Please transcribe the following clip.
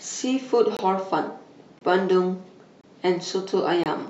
Seafood Hor Fun Bandung and Soto Ayam